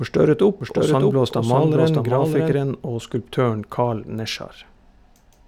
Forstørret opp og sandblåst av maleren, grafikeren og skulptøren Carl Nesjar.